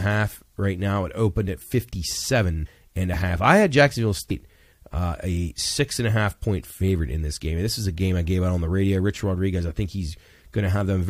half right now. It opened at 57 and a half. I had Jacksonville State uh, a six and a half point favorite in this game. This is a game I gave out on the radio. Rich Rodriguez, I think he's going to have them